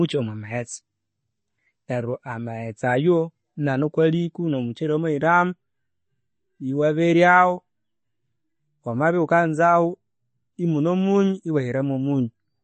mukyi, wamwa maghetse. Neryo amaghetse ayo inane okwaliko no mucheri owawamahiramo, wamabya ighukanzawo immune omunyu, iwa hira mwo munyu.